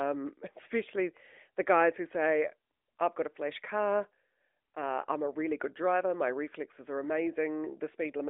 um, especially the guys who say, I've got a flash car, uh, I'm a really good driver, my reflexes are amazing, the speed